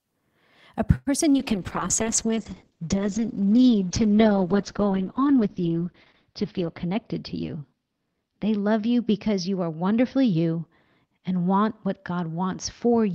A person you can process with doesn't need to know what's going on with you to feel connected to you. They love you because you are wonderfully you and want what God wants for